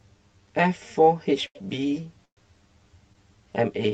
F four H B M A